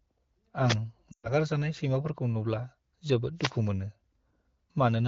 आं नागारजानाय सैमाफोरखौ नुब्ला जोबोद दुखु मोनो, मानोना